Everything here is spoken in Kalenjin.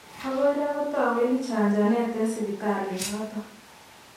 Okoi ra kotowendi chajanet eng sipitalit noton.